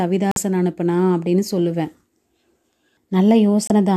ரவிதாசன் அனுப்புனா அப்படின்னு சொல்லுவேன் நல்ல யோசனை